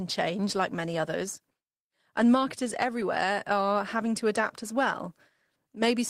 and change like many others. And marketers everywhere are having to adapt as well. Maybe